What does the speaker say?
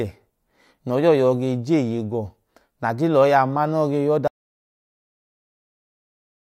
lẹ nọiyọ yọ gee jeeye gọ na je lọyi a ma no ge yọda